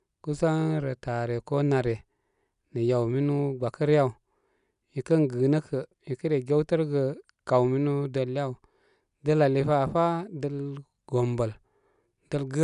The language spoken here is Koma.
kusan rə taare ko naare nə' yaw minū gbakə ryə aw mikən gɨ nə' kə' mi kə re gewtə rə gə kawminu dəl iyə aw dəl ali pa fa dəl wombəl, dəl